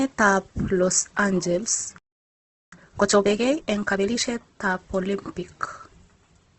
ab Los angeles kochopekei eng kabelishet ab Olimpik.